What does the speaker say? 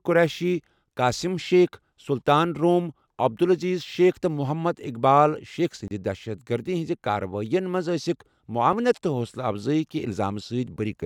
قریشی، قاسم شیخ، سلطان روم، عبدالعزیز شیخ تہٕ محمد اقبال شیخ سٕنٛدِ دہشت گردی ہٕنٛز کارروٲئیَن منٛز ٲسِکھ معاونت تہٕ حوصلہ افزٲئی کہِ الزامہٕ سۭتۍ بٔری